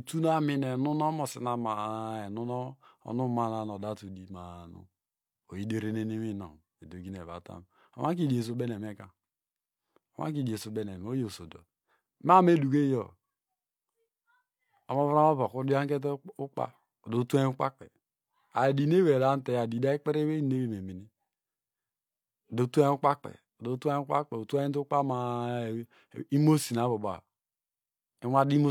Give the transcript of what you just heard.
Etunormin emun omosinaa enu onuma na nu odatu udi ma- a nu oyidereninwinynow edoginoun evotan onwakidiese ubenemeka onwakidiese ubeneme omayi oso dọ mameduke ujo omavram ovu okuru dianken ukpa ọdotwayn ukpakpey adinu ewey edan teyo adi day kperewei inumnu ewey memene ede lwanyi ukpa. kpey ede twanyi ukpakpey etwanyide mkpama imomosi miabomuba inwadu